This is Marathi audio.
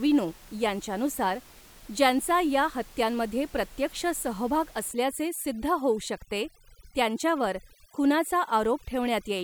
ओविनो यांच्यानुसार, ज्यांचा या हत्यांमध्ये प्रत्यक्ष सहभाग असल्याचे सिद्ध होऊ शकते, त्यांच्यावर खुनाचा आरोप ठेवण्यात येईल.